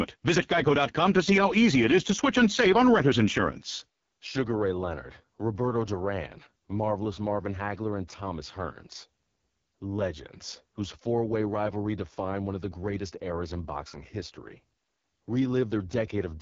Visit geico.com to see how easy it is to switch and save on renter's insurance. Sugar Ray Leonard, Roberto Duran, Marvelous Marvin Hagler, and Thomas Hearns. Legends, whose four way rivalry defined one of the greatest eras in boxing history. Relive their decade of